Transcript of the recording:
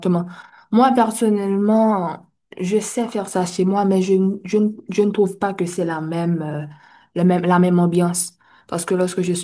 Moi, personnellement, je sais faire ça chez moi, mais je, n- je, n- je ne trouve pas que c'est la même, euh, la même, la même ambiance. Parce que lorsque je suis